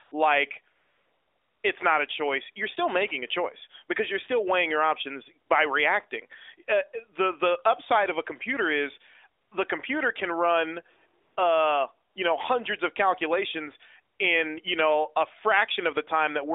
like it's not a choice. You're still making a choice because you're still weighing your options by reacting. Uh, the the upside of a computer is the computer can run uh you know hundreds of calculations in you know a fraction of the time that we're